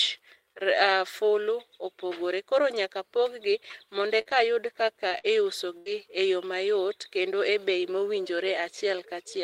fulu opogore koro nyaka pog gi mondo eka yud kaka I uso gi e yo mayot kendo e bei mowinjore achiel kaachiel.